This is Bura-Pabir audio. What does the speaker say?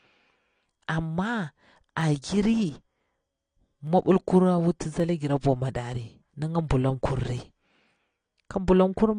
amma a giri mwabul kura wuti tsi alagir amari ninga bulam kurni, ka mto ulam